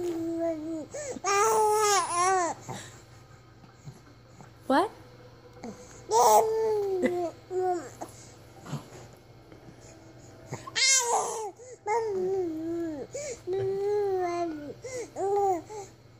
what?